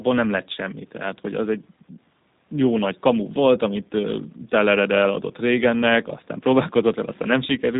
abból nem lett semmi, tehát hogy az egy jó nagy kamu volt, amit Tellered eladott régennek, aztán próbálkozott vele, aztán nem sikerült,